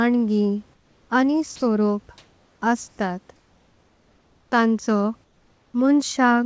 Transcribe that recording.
मांगीं आनी सुरोप अस्तात तांचो। मन